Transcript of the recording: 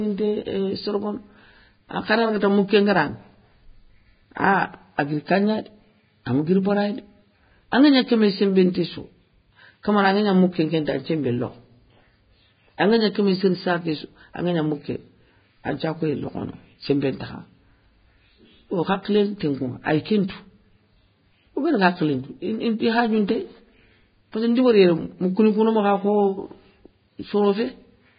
nté euhh sorogono, ankha na raga ta mouké ngana ri, ahh aguir ka gna dé, ama guiri bara dé, angagna kémé sémbéntéssou, camara anga gna mouké nkénta an nthiémbé lokho, anga gna kémé sér sakéssou, anga gna mouké, an nthiakoyé lokhona, sémbé nta kha ŋa. Yo hakhilanté nké kounŋa ay kén ntou, kou guéni hakhilanto ine ine nti khadiou ntéyi, passke ndi wori yéré moukouni kou no makha kho soro fé.